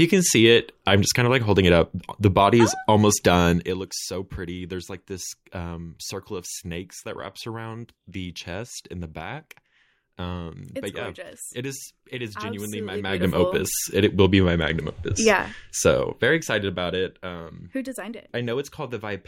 you can see it, I'm just kind of like holding it up. The body is oh. almost done. It looks so pretty. There's like this um, circle of snakes that wraps around the chest in the back. Um, it's but yeah, gorgeous. It is. It is genuinely Absolutely my magnum beautiful. opus. It, it, will be my magnum opus. Yeah. So very excited about it. Um, Who designed it? I know it's called the